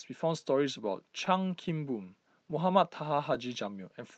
we found stories about Chan Kim Boon Mohamed Taha Haji Jamil and Foo